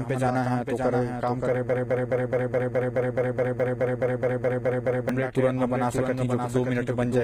चीज बना सकत हस जैसे